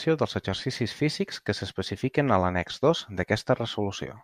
dels exercicis físics que s'especifiquen a l'annex dos d'aquesta Resolució.